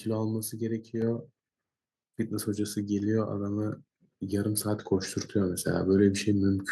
kilo alması gerekiyor. Fitness hocası geliyor adamı yarım saat koşturtuyor mesela. Böyle bir şey mümkün